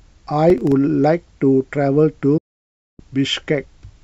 I would like to travel to Bishkek